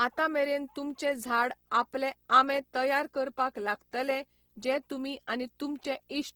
आतां मेरेन तुमचें झाड आपले आंबे तयार करपाक लागतलें जे तुमी आनी तुमचे इश्ट